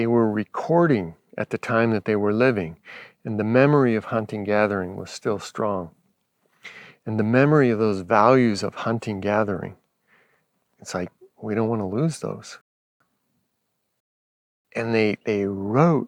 were recording at the time that they were living, and the memory of hunting gathering was still strong and the memory of those values of hunting gathering it's like we don't want to lose those and they they wrote